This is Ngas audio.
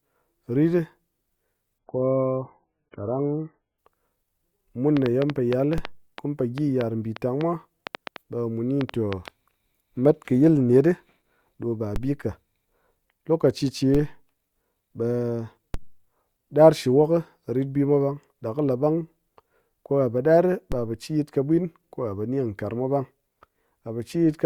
rit ko káɗang mun ne ye mun po yal ko mun po gyi yit'ar mbitang mwa ɓe muni nté mat kɨ yil net ɗo ba bika lokaci che ɓe dar shi wok rit bi mwa ɓang ɗa kɨ le ɓang ko gha po ɗar ɓe ghà po chir yit ka bwin ko ghá po ni nkarng mwa ɓang ghá po chir yit ka